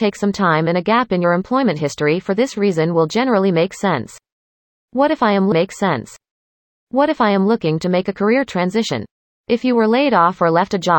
take some time and a gap in your employment history for this reason will generally make sense. What if I am looking to make a career transition? If you were laid off or left a job